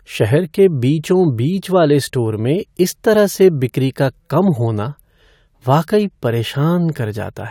शहर के बीचों बीच वाले स्टोर में इस तरह से बिक्री का कम होना वाकई परेशान कर जाता